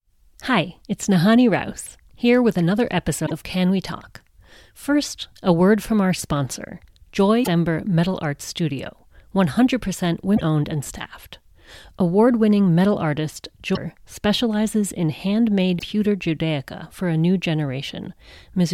Hi, it's Nahanni Rouse, here with another episode of Can We Talk? First, a word from our sponsor, Joy Stember Metal Arts Studio, 100% women owned and staffed. Award winning metal artist Joy specializes in handmade pewter Judaica for a new generation